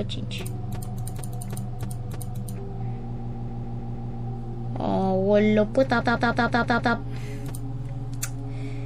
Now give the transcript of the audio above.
5. Aoleo, puta...